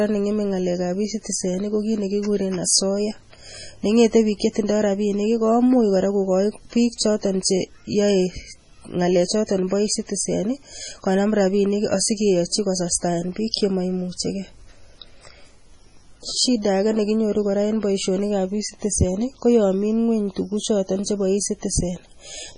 neng'eme ngalekab eCitizen ih ko kit nekikuren asoya nengete biik chetindoo rapinik ih komuch kora kokoi biik choton cheyoe ngalek choton bo eCitizen ih konam rapinik ih asikeyochi kosastaen biik chemoimuchegee. Shida ake nekinyoru kora en boisionikab eCitizen ko yon mii ngweny tukuk choton chebo eCitizen